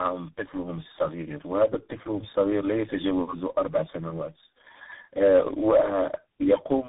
معهم طفلهم الصغير وهذا الطفل الصغير لا يتجاوز أربع سنوات آه، ويقوم